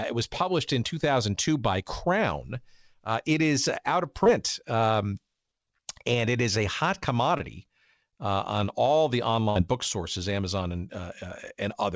it was published in 2002 by Crown. Uh, it is out of print, um, and it is a hot commodity uh, on all the online book sources, Amazon and uh, and